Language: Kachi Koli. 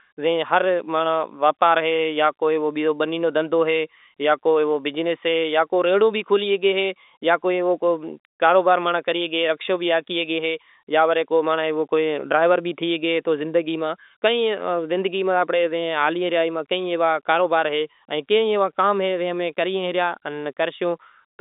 تو کو بنی نو دہندہو اے کو ریڑہو اے جاں کو بھی کھولی شگی ییں جاں کو کاروبار پنڑ کری شگی ایں رکشو بھی ہاکی شگی ایں جاں کو مانڑو ڈائیور بھی تھی شگی اے تو زندگی ماں کئی آنپڑے ہالے ریا کئی ایوا کام اے جو کری شگیاں کرشو